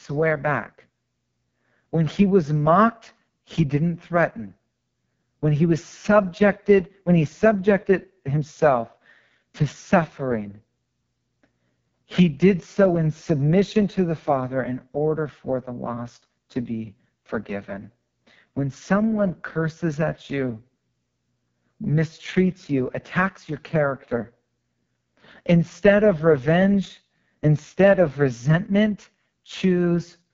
swear back. When he was mocked, he didn't threaten. When he was subjected, when he subjected himself to suffering, he did so in submission to the Father in order for the lost to be forgiven. When someone curses at you, mistreats you, attacks your character, instead of revenge, Instead of resentment, choose